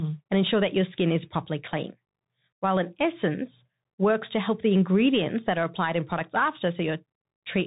mm. and ensure that your skin is properly clean. While an essence works to help the ingredients that are applied in products after, so your